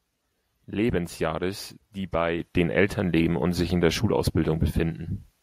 Lebensjahres, die bei den Eltern leben und sich in der Schulausbildung befinden.